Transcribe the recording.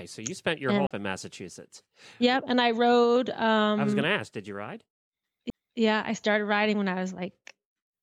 so you spent your and, whole in Massachusetts. Yep, and I rode. Um, I was going to ask, did you ride? Yeah, I started riding when I was like,